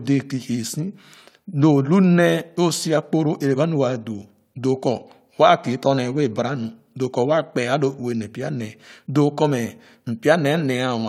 dɛɛ kii kii si loo o lu nee o si a kpo lu ɛrɛ ba nua waa doo doo kɔ waa kii tɔ ne wɛɛ bara nu doo kɔ waa kpea a loo ue nee pya nee doo kɔ mɛ pya nee ale ah